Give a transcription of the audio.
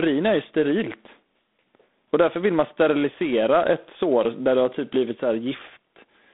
är ju sterilt. Och därför vill man sterilisera ett sår där det har typ blivit så gift.